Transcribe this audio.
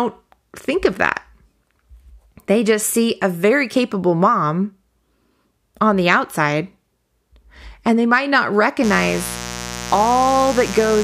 think of that. They just see a very capable mom on the outside and they might not recognize all that goes